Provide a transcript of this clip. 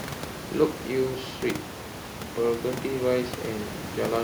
Loke Yew Street Burgundy Rise and Jalan